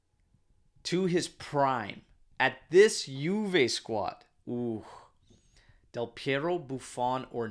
to his prime at this Juve squad. Ooh. Del Piero, Buffon, or